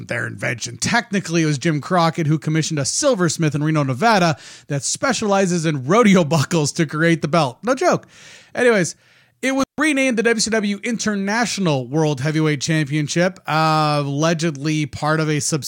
their invention. Technically, it was Jim Crockett who commissioned a silversmith in Reno, Nevada that specializes in rodeo buckles to create the belt. No joke. Anyways, it renamed the WCW International World Heavyweight Championship, uh, allegedly part of a